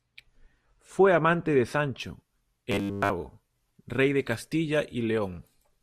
Fue amante de Sancho "el Bravo", rey de Castilla y León.